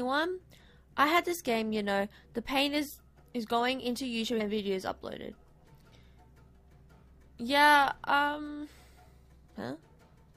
21. I had this game, you know, the pain is is going into YouTube and and videos uploaded. Yeah, um, huh?